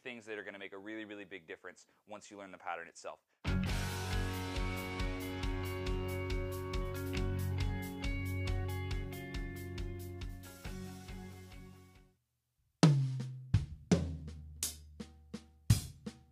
things that are going to make a really, really big difference once you learn the pattern itself.